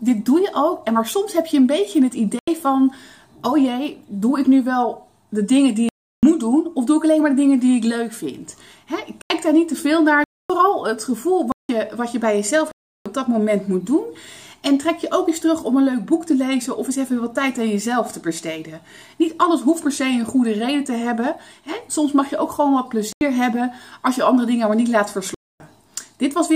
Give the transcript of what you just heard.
dit doe je ook, maar soms heb je een beetje het idee van... Oh jee, doe ik nu wel de dingen die moet doen? Of doe ik alleen maar de dingen die ik leuk vind? Kijk daar niet te veel naar. vooral het gevoel wat je, wat je bij jezelf op dat moment moet doen. En trek je ook eens terug om een leuk boek te lezen of eens even wat tijd aan jezelf te besteden. Niet alles hoeft per se een goede reden te hebben. Hè? Soms mag je ook gewoon wat plezier hebben als je andere dingen maar niet laat versloffen. Dit was weer